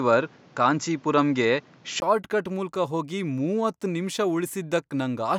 driver ಕಾಂಚೀಪುರಂಗೆ short cut ಮೂಲ್ಕ ಹೋಗಿ ಮೂವತ್ತ್ ನಿಮಿಷ ಉಳಿಸಿದ್ದಕ್ ನಂಗ್